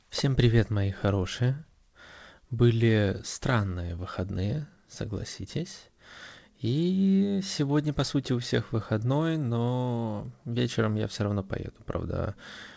Всем привет, мои хорошие. Были странные выходные, согласитесь. И сегодня, по сути, у всех выходной, но вечером я все равно поеду, правда,